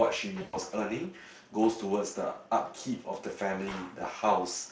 what she was earning goes towards the upkeep of the family the house